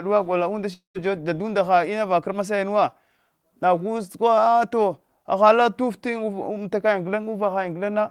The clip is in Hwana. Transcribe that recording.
duwa gola unda shida dadunda ha invava krmasal yin inuwa nagh sukoghe a to hahad alanda tuf amtakayin uvahanyi gulen